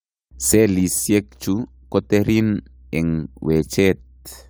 Cellisiek chu koterin eng' wecheet